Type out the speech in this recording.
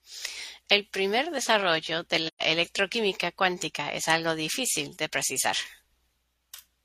El primer desarrollo de la electroquímica cuántica es algo difícil de precisar.